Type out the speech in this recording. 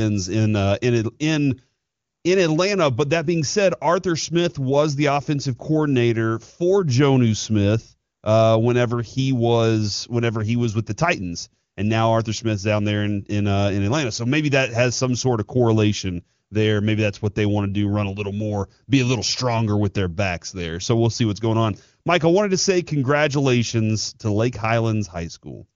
ends in uh, in in in Atlanta. But that being said, Arthur Smith was the offensive coordinator for Jonnu Smith uh, whenever he was whenever he was with the Titans, and now Arthur Smith's down there in in, uh, in Atlanta. So maybe that has some sort of correlation there. Maybe that's what they want to do: run a little more, be a little stronger with their backs there. So we'll see what's going on. Mike, I wanted to say congratulations to Lake Highlands High School.